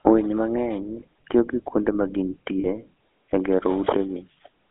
Winy mang'eny tiyo gi kuonde ma gintie e gero utegi.